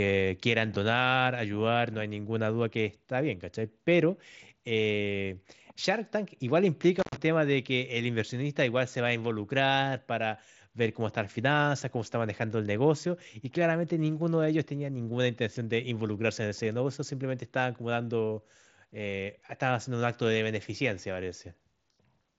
que quieran donar, ayudar, no hay ninguna duda que está bien, ¿cachai? Pero eh, Shark Tank igual implica tema de que el inversionista igual se va a involucrar para ver cómo están las finanzas, cómo se está manejando el negocio, y claramente ninguno de ellos tenía ninguna intención de involucrarse en ese negocio, simplemente estaban como dando, eh, estaban haciendo un acto de beneficencia, parece.